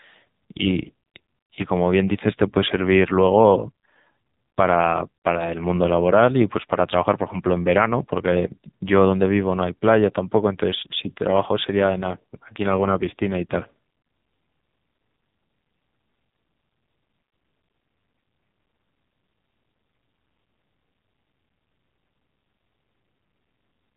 y, y como bien dices, te puede servir luego. para, para el mundo laboral y pues para trabajar, por ejemplo, en verano, porque yo donde vivo no hay playa tampoco, entonces si trabajo sería en, a- aquí en alguna piscina y tal.